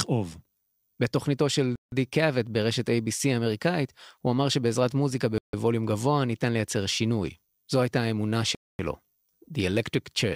לכאוב. בתוכניתו של די קאבט ברשת ABC האמריקאית, הוא אמר שבעזרת מוזיקה בווליום גבוה ניתן לייצר שינוי. זו הייתה האמונה שלו. the electric